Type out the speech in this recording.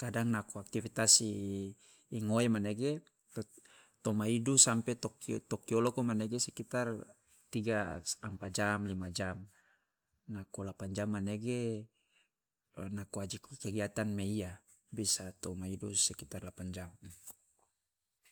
kadang nako aktivitas i ngoe manege to maidu sampe tokio tokioloko mmanege sekitar tiga ampat jam lima jam nako lapan jam manege nako wa aji kegiatan meiya biasa to maidu sampe lapan jam.